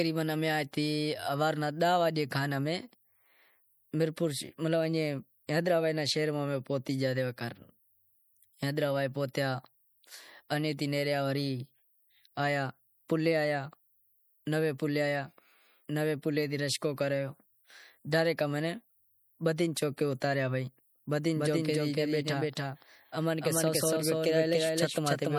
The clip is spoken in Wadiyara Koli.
ماں سڑے گیا امیں خانپور، خانپورمیں موٹی باغ سے سیٹھ حسیں نی باغ سے، انی تو انیں زاتا امیں، تو امیں رات نا پوہتیا ہتا تقریبن داہ ہاڑہا داہ نو ٹیم تھئے گیو ہوے روٹلو بھی ناں کھادہو امیں، پسے دیر تھئے گئی امیں، ہوٹلے گیا روٹلو کھادہو امیں، روٹلو کھئی امیں تو زا سر زمینے پوہتیا پسے زم تم کرے امیں ٹھاڈ میں